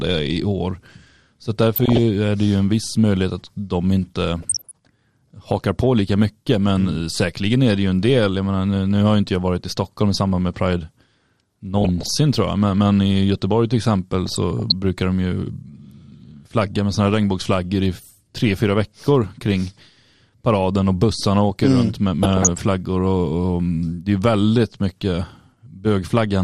det i år. Så därför är det ju en viss möjlighet att de inte hakar på lika mycket men mm. säkerligen är det ju en del. Jag menar, nu, nu har inte jag varit i Stockholm i samband med Pride någonsin tror jag. Men, men i Göteborg till exempel så brukar de ju flagga med sådana här regnbågsflaggor i tre, fyra veckor kring paraden och bussarna åker mm. runt med, med flaggor och, och, mm, det är väldigt mycket bögflaggande